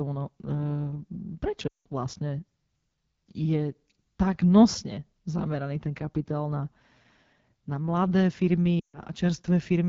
tomu, no, e, prečo vlastne je tak nosne zameraný ten kapitál na, na mladé firmy a čerstvé firmy